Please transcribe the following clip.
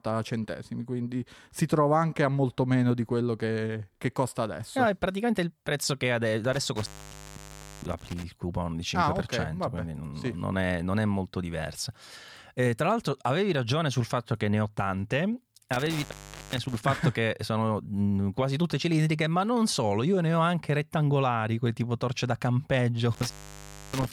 centesimi, quindi si trova anche a molto meno di quello che, che costa adesso. No, ah, è praticamente il prezzo che adesso, il coupon di 5%, ah, okay, vabbè, quindi non, sì. non, è, non, è, molto diversa. Eh, tra l'altro avevi ragione sul fatto che ne ho tante fatto che sono mm, quasi tutte cilindriche, ma non solo, io ne ho anche rettangolari, quel tipo torce da campeggio,